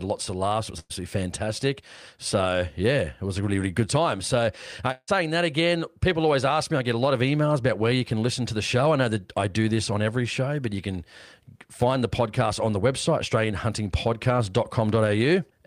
lots of laughs. It was absolutely fantastic. So yeah, it was a really really good time. So uh, saying that again, people always ask me. I get a lot of emails about where you can listen to the show. I know that I do this on every show, but you can Find the podcast on the website, AustralianHuntingPodcast.com.au.